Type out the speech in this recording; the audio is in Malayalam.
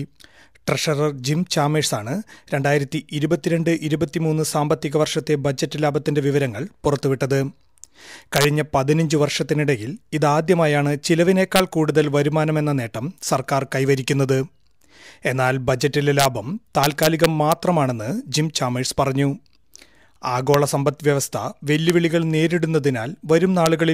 ട്രഷറർ ജിം ചാമേഴ്സാണ് രണ്ടായിരത്തി ഇരുപത്തിരണ്ട് ഇരുപത്തിമൂന്ന് സാമ്പത്തിക വർഷത്തെ ബജറ്റ് ലാഭത്തിന്റെ വിവരങ്ങൾ പുറത്തുവിട്ടത് കഴിഞ്ഞ പതിനഞ്ച് വർഷത്തിനിടയിൽ ഇതാദ്യമായാണ് ചിലവിനേക്കാൾ കൂടുതൽ വരുമാനമെന്ന നേട്ടം സർക്കാർ കൈവരിക്കുന്നത് എന്നാൽ ബജറ്റിലെ ലാഭം താൽക്കാലികം മാത്രമാണെന്ന് ജിം ചാമേഴ്സ് പറഞ്ഞു ആഗോള സമ്പദ് വ്യവസ്ഥ വെല്ലുവിളികൾ നേരിടുന്നതിനാൽ വരും നാളുകളിൽ